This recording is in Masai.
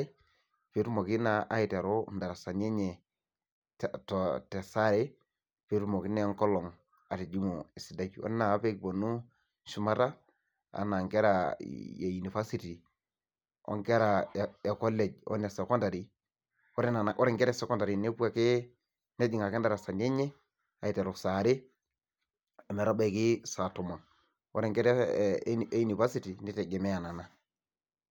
peetumoki naa aiteru indarasani enye te saare, peetumoki naa enkolong atijing'u esidai. Ore naa peekipwonu shumata enaa inkera e university o nker e college o nesokondari, ore nkera esokondari nepwo ake nejing'ake indarasani enye saare ometabaiki saa tomon. Ore inkera e university nitegemea nena